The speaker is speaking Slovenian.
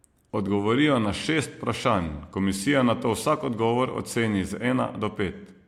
Odgovorijo na šest vprašanj, komisija nato vsak odgovor oceni z ena do pet.